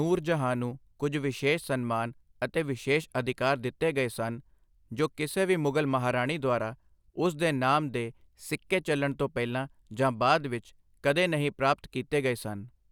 ਨੂਰ ਜਹਾਂ ਨੂੰ ਕੁਝ ਵਿਸ਼ੇਸ਼ ਸਨਮਾਨ ਅਤੇ ਵਿਸ਼ੇਸ਼ ਅਧਿਕਾਰ ਦਿੱਤੇ ਗਏ ਸਨ ਜੋ ਕਿਸੇ ਵੀ ਮੁਗਲ ਮਹਾਰਾਣੀ ਦੁਆਰਾ ਉਸ ਦੇ ਨਾਮ ਦੇ ਸਿੱਕੇ ਚੱਲਣ ਤੋਂ ਪਹਿਲਾਂ ਜਾਂ ਬਾਅਦ ਵਿੱਚ ਕਦੇ ਨਹੀਂ ਪ੍ਰਾਪਤ ਕੀਤੇ ਗਏ ਸਨ।